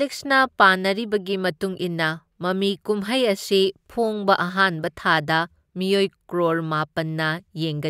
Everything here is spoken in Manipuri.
ꯄꯥꯅꯔꯤꯕꯒꯤ ꯃꯇꯨꯡ ꯏꯟꯅ, ꯃꯃꯤꯀꯨꯝꯍꯩ ꯑꯁꯤ ꯐꯣꯡꯕ ꯑꯍꯥꯟꯕ ꯊꯥꯗ ꯃꯤꯑꯣꯏ ꯀ꯭ꯔꯣꯔ ꯃꯥꯄꯜꯅ ꯌꯦꯡꯒꯅꯤ꯫